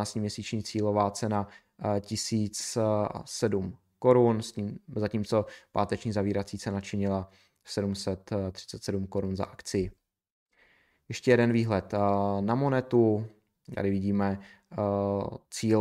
12-měsíční cílová cena 1007 eh, korun, tím, zatímco páteční zavírací cena činila 737 korun za akci. Ještě jeden výhled eh, na monetu, tady vidíme cíl